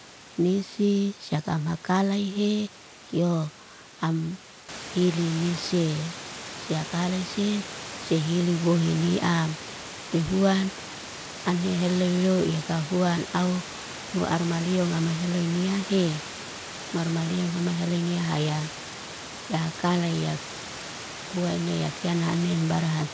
Nisi syaka makalay eyo, ham hilinises. Siyakalay se sehiliuw woheni am. Lehuan ane heloy yo'i kahuam au muarmalio ngama heloy nia he. Muarmalio ngama heloy nia haya, ya kalai ya ua ne yakyakna anin barahasi